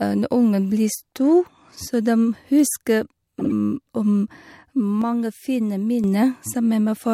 når ungene blir stor, så dem husker om mange fine minner sammen med